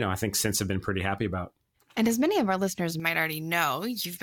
know I think since have been pretty happy about. And as many of our listeners might already know, you've